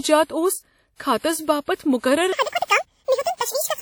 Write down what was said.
جات اوس كھاتس باپت مقرر حد كھوتہٕ كم مےٚ ہیوتٖن تشویش گژھن۔